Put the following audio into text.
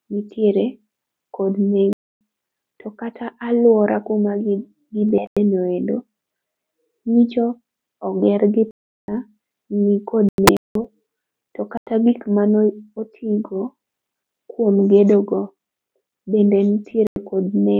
nitiere kod nengo. To kata aluora ku ma gi bede no ero nyocha oger gi ni kod to kata gik ma ne otigo kuom gedo no bende nitiere kod